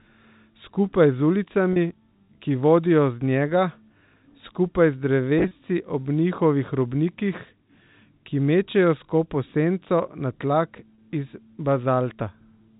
Skupaj z ulicami, ki vodijo z njega, skupaj z drevesci ob njihovih robnikih, ki mečejo skopo senco na tlak iz bazalta.